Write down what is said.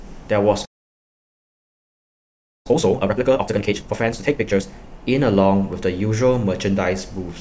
there was also A replica Octagon cage for fans to take pictures in along with the usual merchandise booths